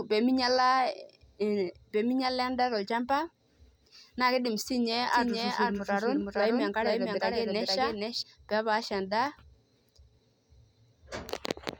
peminyiala endaa tolchamba naa kidim sinye atututur irmutaron oyim enkare aitobiraki tenesha pee epash endaa